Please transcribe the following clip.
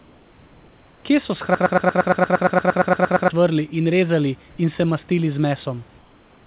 Kje so shranili, cvrli in rezali in se mastili z mesom?